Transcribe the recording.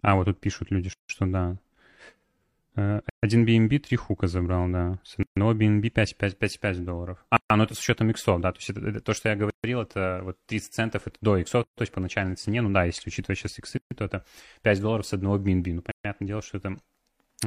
А, вот тут пишут люди, что да. Э, один BNB три хука забрал, да. С одного BNB 5, 5, 5, 5 долларов. А, ну это с учетом иксов, да. То есть это, это, то, что я говорил, это вот 30 центов это до иксов, то есть по начальной цене. Ну да, если учитывать сейчас иксы, то это 5 долларов с одного BNB. Ну, понятное дело, что это